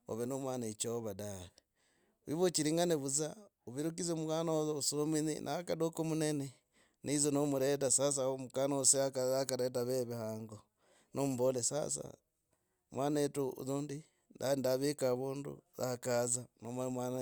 ov no mwana echova dahe. Ive ochiringane vudza, ovirikidze mukana ozo, osominye nakaduka munene ne yidza nomureda sasa wo mkana yakareta veve hango. Nombole sasa mwanetu ozu ndi, ndali ndavika avundu wakadza nomwana